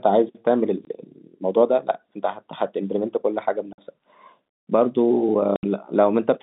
عايز تعمل ال- الموضوع ده لا انت هت... هتimplement كل حاجه بنفسك برضو آه، ل- لو انت